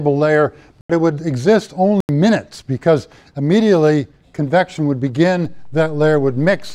layer, but it would exist only minutes because immediately convection would begin, that layer would mix,